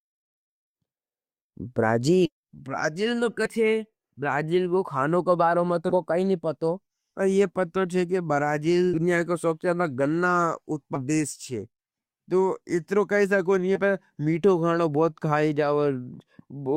ब्राजिल में कही थे, ब्राजिल को खानों के बारों में तो को कही नहीं पतो। पर ये पतो थे कि ब्राजिल दुनिया को सबस्यादा गन्ना उत्पादक देश थे। तो इत्रो कही सकोँगी यहापे मीठो खानों बहुत कहाई जावर